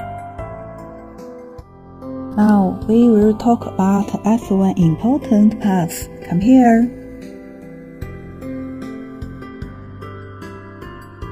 Now we will talk about as one important part. Come here.